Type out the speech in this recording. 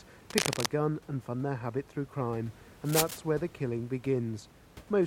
pick up a gun, and fund their habit through crime. And that's where the killing begins. Most